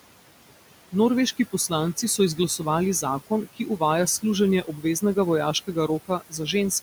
Norveški poslanci so izglasovali zakon, ki uvaja služenje obveznega vojaškega roka za ženske.